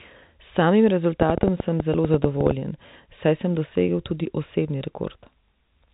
S samim rezultatom sem zelo zadovoljen, saj sem dosegel tudi osebni rekord.